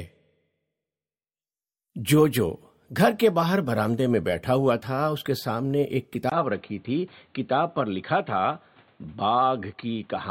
जो जो घर के बाहर बरामदे में बैठा हुआ था उसके सामने एक किताब रखी थी किताब पर लिखा था बाघ की